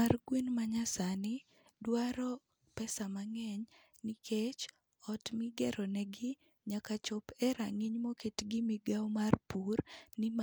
mar gwen ma nyasani dwaro pesa mang'eny nikech ot migeronigi nyaka chop e rang'iny moket gi migawo mar pur nimar